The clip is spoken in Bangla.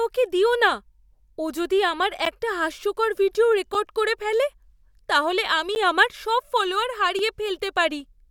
ওকে দিও না। ও যদি আমার একটা হাস্যকর ভিডিও রেকর্ড করে ফেলে, তাহলে আমি আমার সব ফলোয়ার হারিয়ে ফেলতে পারি।